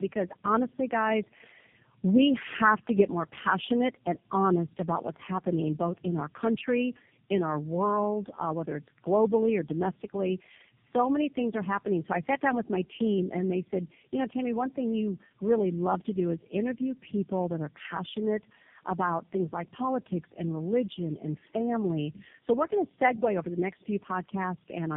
because honestly, guys, we have to get more passionate and honest about what's happening both in our country, in our world, uh, whether it's globally or domestically. So many things are happening. So I sat down with my team and they said, you know, Tammy, one thing you really love to do is interview people that are passionate about things like politics and religion and family. So we're going to segue over the next few podcasts and our